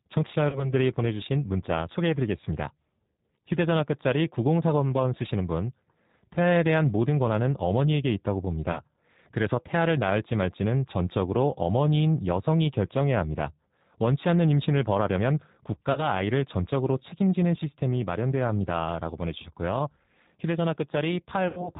청취자 여러분들이 보내주신 문자 소개해드리겠습니다. 휴대전화 끝자리 9040번 쓰시는 분, 태아에 대한 모든 권한은 어머니에게 있다고 봅니다. 그래서 태아를 낳을지 말지는 전적으로 어머니인 여성이 결정해야 합니다. 원치 않는 임신을 벌하려면 국가가 아이를 전적으로 책임지는 시스템이 마련돼야 합니다. 라고 보내주셨고요. 휴대전화 끝자리 8588번